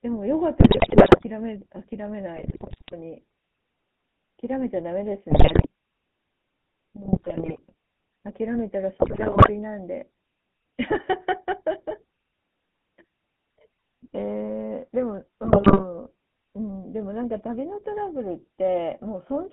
でも、よかったですね。諦め、諦めない。本当に。諦めちゃダメですね。本当に。諦めたらそこで終わりなんで。ええでも、うん、うん。でも、なんか旅のトラブルって、もう、その